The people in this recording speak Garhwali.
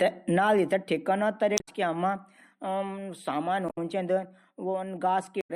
नाली थै ठिक कनो तरीका हमा सामान जनकी गास्केट